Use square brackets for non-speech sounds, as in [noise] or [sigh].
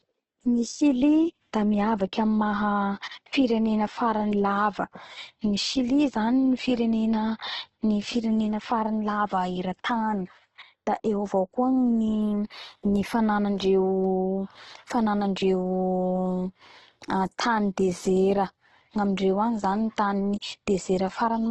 Ny Chili da miavaky amy maha firenena farany lava ny Chili zany ny firenena farany lava eratany da eo avao koa ny fananandreo [hesitation] tany dessera gna, indreo agny zany tany dessera farany